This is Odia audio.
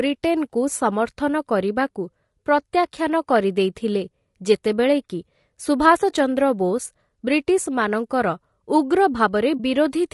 ବ୍ରିଟେନ୍‌କୁ ସମର୍ଥନ କରିବାକୁ ପ୍ରତ୍ୟାଖ୍ୟାନ କରିଦେଇଥିଲେ, ଯେତେବେଳେ କି ସୁଭାଷ ଚନ୍ଦ୍ର ବୋଷ ବ୍ରିଟିଶ୍‌ମାନଙ୍କର ଉଗ୍ର ଭାବରେ ବିରୋଧୀ